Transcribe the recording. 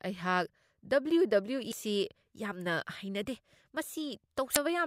ꯑꯩꯍꯥꯛ W. W. E. ꯑꯁꯤ ꯌꯥꯝꯅ ꯌꯦꯡꯅꯤꯡꯗꯦ ꯫ ꯃꯁꯤ ꯇꯧꯁꯤꯟꯅꯕ ꯌꯥꯝꯅ